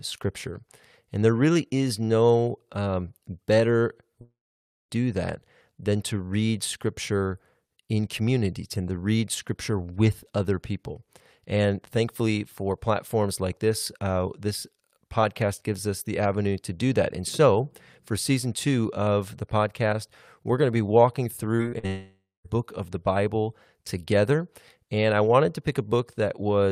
Scripture. And there really is no um, better do that than to read Scripture in community, to read Scripture with other people. And thankfully, for platforms like this, uh, this podcast gives us the avenue to do that. And so, for season two of the podcast, we're going to be walking through an book of the Bible together. And I wanted to pick a book that was